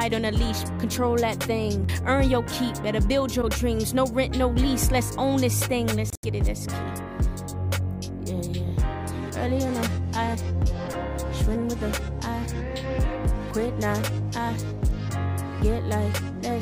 on a leash. Control that thing, earn your keep. Better build your dreams, no rent, no lease. Let's own this thing, let's get it, let's keep. Yeah, yeah. Early in the, I swim with the quit now. I get like